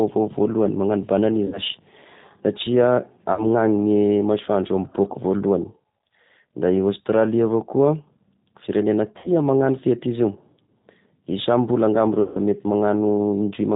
voalohagny, magnano bonne anné zashy satria amigny agny ny masoandro no miboaka voalohany, da i Australia avao koa firegnena tia magnano fety izy io, isam-bola ngamba mety magnano indroy